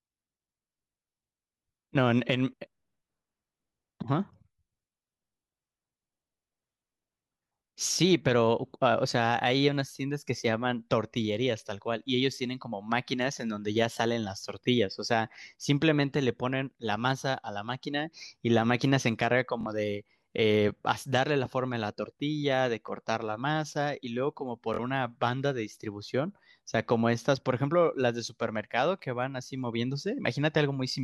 no, en, en, ajá. Sí, pero, uh, ah, o sea, hay unas tiendas que se llaman tortillerías tal cual, y ellos tienen como máquinas en donde ya salen las tortillas, o sea, simplemente le ponen la masa a la máquina y la máquina se encarga como de eh, as- darle la forma a la tortilla, de cortar la masa y luego como por una banda de distribución, o sea, como estas, por ejemplo, las de supermercado que van así moviéndose, imagínate algo muy